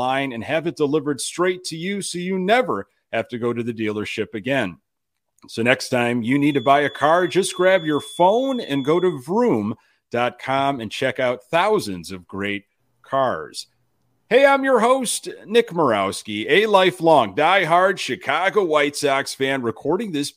online and have it delivered straight to you so you never have to go to the dealership again. So, next time you need to buy a car, just grab your phone and go to Vroom com and check out thousands of great cars. Hey, I'm your host, Nick Morawski, a lifelong diehard Chicago White Sox fan, recording this